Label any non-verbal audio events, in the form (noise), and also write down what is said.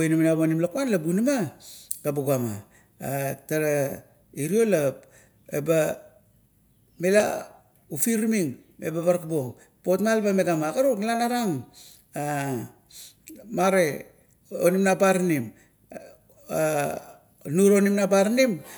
inamaniap onim lakuan la bunnama, ga bugama, tara irio leba, mila ufirming, meba parak buong, papot ma laba meama okruk nala narang (hesitation) marie onim na baranim, pa nur onim na baranim,